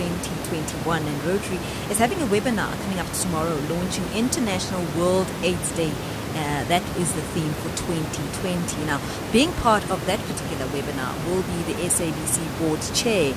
2021. And Rotary is having a webinar coming up tomorrow launching International World AIDS Day. Uh, that is the theme for 2020. Now, being part of that particular webinar will be the SABC board chair,